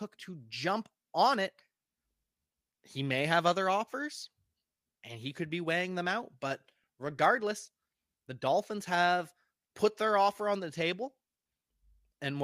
Cook to jump on it. He may have other offers and he could be weighing them out, but regardless, the Dolphins have put their offer on the table and